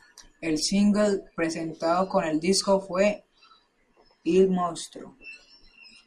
El single presentado con el disco fue "Il mostro".